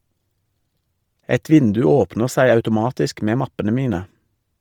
Et vindu åpner seg automatisk med mappene mine.